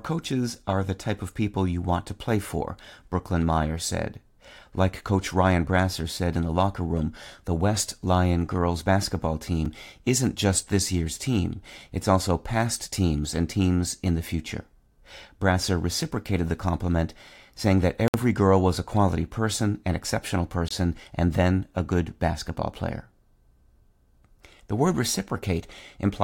coaches are the type of people you want to play for, Brooklyn Meyer said. Like coach Ryan Brasser said in the locker room, the West Lyon girls basketball team isn't just this year's team, it's also past teams and teams in the future. Brasser reciprocated the compliment, saying that every girl was a quality person, an exceptional person, and then a good basketball player. The word reciprocate implies